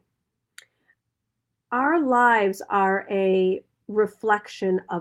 our lives are a reflection of